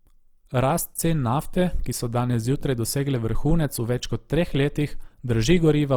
Rast cen nafte, ki so danes zjutraj dosegle vrhunec v več kot treh letih, draži goriva